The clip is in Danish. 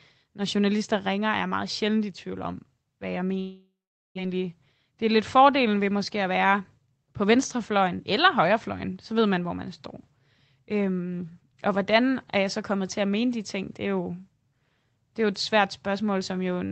Når journalister ringer, er jeg meget sjældent i tvivl om, hvad jeg mener. egentlig, det er lidt fordelen ved måske at være på venstrefløjen eller højrefløjen, så ved man, hvor man står. Øhm, og hvordan er jeg så kommet til at mene de ting? Det er jo det er jo et svært spørgsmål, som jo